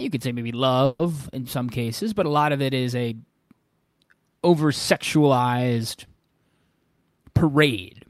you could say maybe love in some cases, but a lot of it is a over sexualized parade.